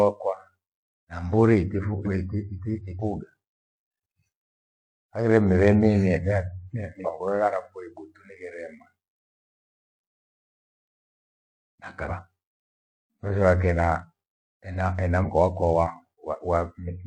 ruakwa na mburi itifu iti- iti- iti- itiifuga. Aghire miremi nilie aghani nighire mpango waghara ifo ibutu nigherema na kambia simba wezo wake na ena- enampango wakwa wa- wa